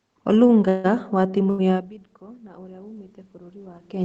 Olunga (wa tĩmũ ya Bidco na ũrĩa wumĩte bũrũri wa Kenya)